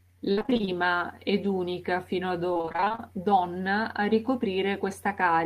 La prima, ed unica fino ad ora, donna a ricoprire questa